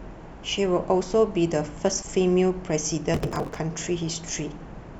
she will also be the first female President in our country's history